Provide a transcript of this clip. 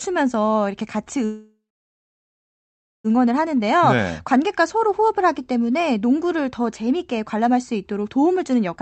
추면서 이렇게 같이 응원을 하는데요. 네. 관객과 서로 호흡을 하기 때문에 농구를 더재미있게 관람할 수 있도록 도움을 주는 역할을